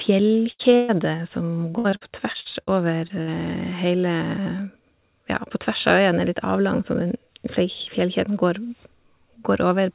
fjellkjede som går på tvers over heile, ja, på tvers av, øyen er litt avlang, så den fleikj fjellkjeden går går over